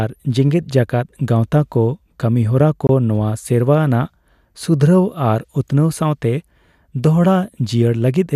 ᱡᱮᱜᱮᱫ ᱡᱟᱠᱟᱫ ᱜᱟᱣᱛᱟ ᱠᱚ ᱠᱟᱹᱢᱤ ᱦᱚᱨᱟ ᱠᱚ ᱱᱚᱣᱟ ᱥᱮᱨᱣᱟ ᱟᱱᱟᱜ ᱥᱩᱫᱷᱨᱟᱹᱣ ᱟᱨ ᱩᱛᱱᱟᱹᱣ ᱥᱟᱣᱛᱮ ᱫᱚᱲᱦᱟᱡᱤᱭᱟᱹᱲ ᱞᱟᱹᱜᱤᱫ